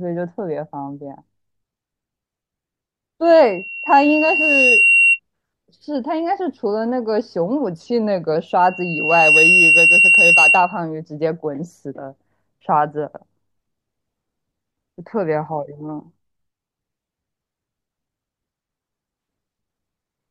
所以就特别方便。对，它应该是，是它应该是除了那个熊武器那个刷子以外，唯一一个就是可以把大胖鱼直接滚死的刷子，就特别好用。